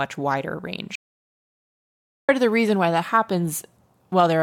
much wider range. part of the reason why that happens, well, there are